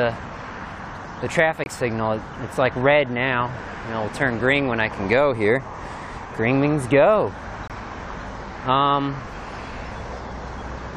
the the traffic signal. It's like red now. And I'll turn green when I can go here. Green means go. Um,